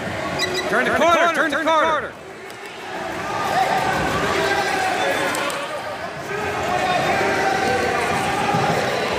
back. Turn the corner. Turn the corner.